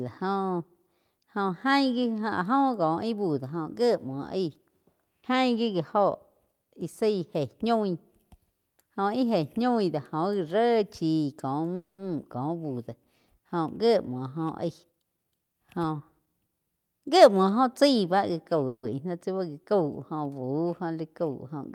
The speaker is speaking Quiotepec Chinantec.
la óh jo jain gi. Áh óh kóh ih búh joh gíe múo aíg ain gi ji óho íh zaí jé ñoí óh íh jé ñoi de ré chín cóh múhh có bú de jo gíe múo jo aíg joh gíe múo jo chái báh gá coi náh tsi báh gá caú jo búh joh li caú jo